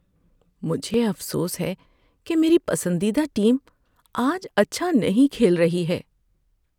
مجھے افسوس ہے کہ میری پسندیدہ ٹیم آج اچھا نہیں کھیل رہی ہے۔